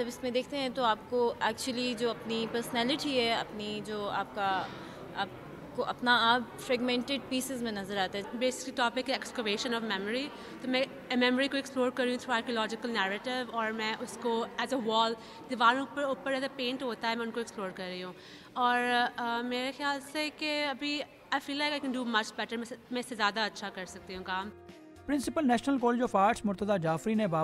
जब इसमें देखते हैं तो आपको एक्चुअली जो अपनी पर्सनैलिटी है अपनी जो आपका आप आपको अपना आप फ्रेगमेंटेड पीसेज में नज़र आता है बेसिक टॉपिक है एक्सकोवेशन ऑफ मेमोरी तो मैं मेमोरी को एक्सप्लोर कर रही हूँ थ्रू आर्कियोलॉजिकल नैरेटिव और मैं उसको एज अ वॉल दीवारों पर ऊपर एज अ पेंट होता है मैं उनको एक्सप्लोर कर रही हूँ और uh, मेरे ख्याल से कि अभी I feel like I can do much better मैं इससे ज़्यादा अच्छा कर सकती हूँ काम principal National College of Arts Murtaza Jafri ने